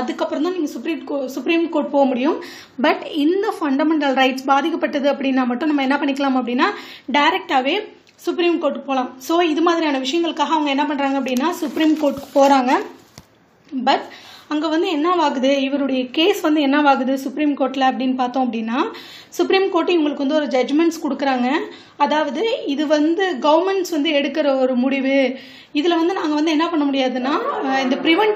அதுக்கப்புறம் தான் நீங்கள் சுப்ரீம் கோ சுப்ரீம் கோர்ட் போக முடியும் பட் இந்த ஃபண்டமெண்டல் ரைட்ஸ் பாதிக்கப்பட்டது அப்படின்னா மட்டும் நம்ம என்ன பண்ணிக்கலாம் அப்படின்னா டைரெக்டாகவே சுப்ரீம் கோர்ட்டுக்கு போகலாம் ஸோ இது மாதிரியான விஷயங்களுக்காக அவங்க என்ன பண்ணுறாங்க அப்படின்னா சுப்ரீம் கோர்ட்டுக்கு போகிறாங்க பட் அங்கே வந்து என்னவாகுது இவருடைய கேஸ் வந்து என்னவாகுது சுப்ரீம் கோர்ட்டில் அப்படின்னு பார்த்தோம் அப்படின்னா சுப்ரீம் கோர்ட்டு இவங்களுக்கு வந்து ஒரு ஜட்ஜ்மெண்ட்ஸ் கொடுக்குறாங்க அதாவது இது வந்து கவர்மெண்ட்ஸ் வந்து எடுக்கிற ஒரு முடிவு இதில் வந்து நாங்கள் வந்து என்ன பண்ண முடியாதுன்னா இந்த ப்ரிவென்டிவாக